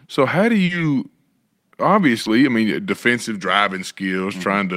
So how do you? Obviously, I mean, defensive driving skills, mm-hmm. trying